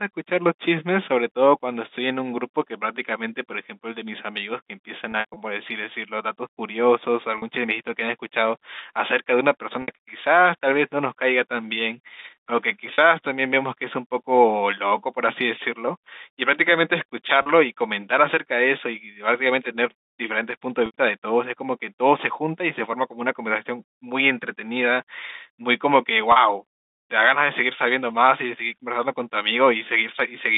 escuchar los chismes, sobre todo cuando estoy en un grupo que prácticamente, por ejemplo, el de mis amigos que empiezan a, como decir, decir los datos curiosos o algún chismecito que han escuchado acerca de una persona que quizás tal vez no nos caiga tan bien o que quizás también vemos que es un poco loco, por así decirlo. Y prácticamente escucharlo y comentar acerca de eso y prácticamente tener diferentes puntos de vista de todos, es como que todo se junta y se forma como una conversación muy entretenida muy como que, wow, te da ganas de seguir sabiendo más y de seguir conversando con tu amigo y seguir, sa- y seguir,